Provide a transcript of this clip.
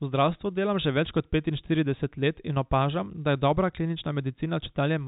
V zdravstvu delam že več kot petinštirideset let in opažam, da je dobra klinična medicina čedalje